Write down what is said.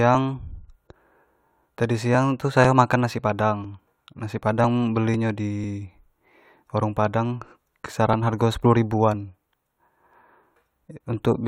siang, tadi siang tu sayo makan nasi padang, nasi padang beli nyo di warung padang kisaran hargo epuluh ribuan, untuk